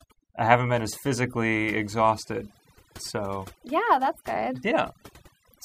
I haven't been as physically exhausted, so. Yeah, that's good. Yeah